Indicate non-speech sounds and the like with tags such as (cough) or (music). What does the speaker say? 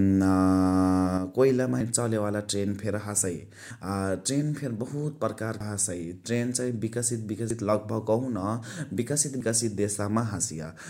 (hesitation) कोइला माहे चलेवाला ट्रेन फेरि हसइ । ट्रेन फेरि बहुत प्रकारक हसइ । ट्रेन चाइ विकसित विकसित लगभग कहुन विकसित विकसित देशमा हसिय